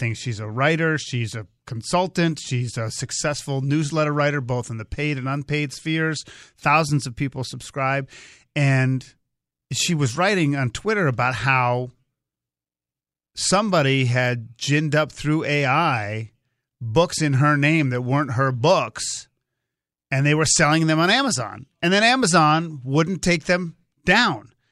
things. She's a writer, she's a consultant, she's a successful newsletter writer, both in the paid and unpaid spheres. Thousands of people subscribe. And she was writing on Twitter about how somebody had ginned up through AI books in her name that weren't her books and they were selling them on Amazon. And then Amazon wouldn't take them down.